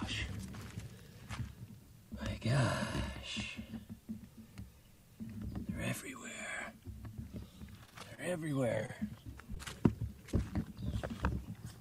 My gosh. They're everywhere. They're everywhere.